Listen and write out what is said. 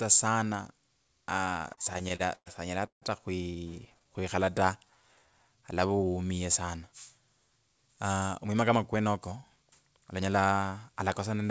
tsa sana aa sanyela sanyela ata khwi khwikhala ta alavaa uumie sana aaa mwima kama kwenoko olanyola alakosanga nende